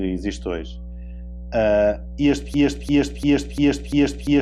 existe hoje. Uh, e as